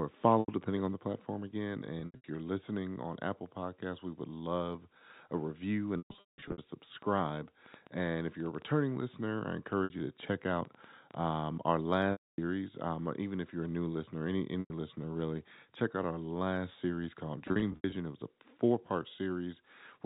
or follow, depending on the platform again. And if you're listening on Apple Podcasts, we would love a review and also make sure to subscribe. And if you're a returning listener, I encourage you to check out um, our last series. Um, even if you're a new listener, any any listener really, check out our last series called Dream Vision. It was a four part series where